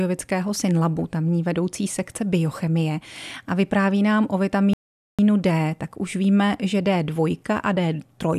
Českobudějovického Synlabu, tamní vedoucí sekce biochemie a vypráví nám o vitamínu D. Tak už víme, že D2 a D3,